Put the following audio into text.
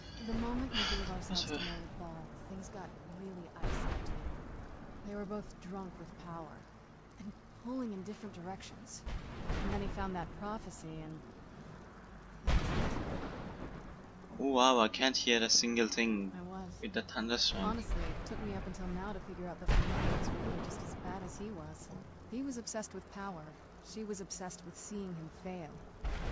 The moment we gave ourselves to Molag Bal, things got really icy. They were both drunk with power, and pulling in different directions. And then he found that prophecy and... Oh wow, I can't hear a single thing I was. with the thunderstorm. Honestly, it took me up until now to figure out that Fernando was really just as bad as he was. He was obsessed with power. She was obsessed with seeing him fail.